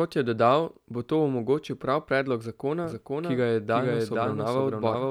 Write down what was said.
Kot je dodal, bo to omogočil prav predlog zakona, ki ga je danes obravnaval odbor.